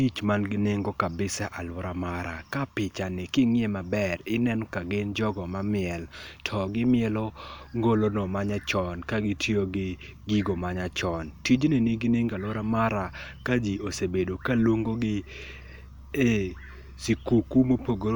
tich man gi nengo kabisa e aluora mara ka pichani king'iye maber ineno ka gin jogo mamiel, to gimielo ngolono manyachon ka gitiyo gi gigo ma nyachon. Tijni nigi nengo e aluora mara ka ji osebedo kaluongogi e sikuku mopogore